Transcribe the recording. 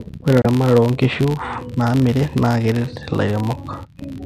ore eramatare onkishu naamiri naa keret ilairemok